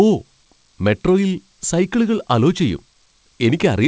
മെട്രോയിൽ സൈക്കിളുകൾ അലാേ ചെയ്യും. എനിക്ക്